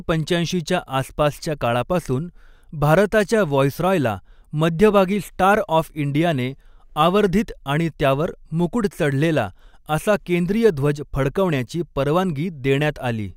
पंचाऐंशीच्या आसपासच्या काळापासून, भारताच्या व्हॉईसरॉयला मध्यभागी 'स्टार ऑफ इंडिया'ने आवर्धित आणि त्यावर मुकुड चढलेला असा केंद्रीय ध्वज फडकवण्याची परवानगी देण्यात आली.